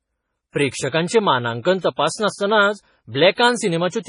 प्रेक्षकांचें मानांकन तपासनासतनाच ब्लॅकान सिनेमाच्यो